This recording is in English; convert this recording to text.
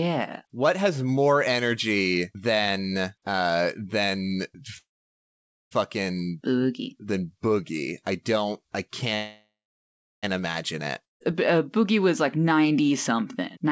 yeah. What has more energy than uh than fucking boogie than boogie? I don't, I can't imagine it Boogie was like ninety something,